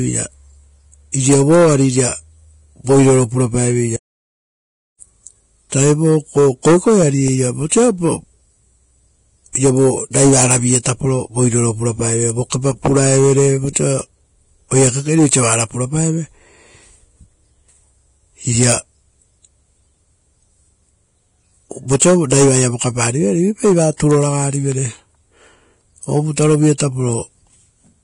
veira. Iriavua oaria iria vo iroroo purapae veira. Taraipau koekoe ari eira, vosa viapau raiva ara via taporo voi roro pura veira, vokepa purae vere, vosa oira kekeri osa vara purapaeve, iria, vosa raiva ia vokapa rivere uruipa ra vaa turo raga rivere. Ovuta rovuia taporo,